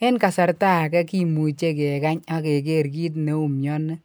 En aksarta age kimuche kegany ageger kit neu mioni.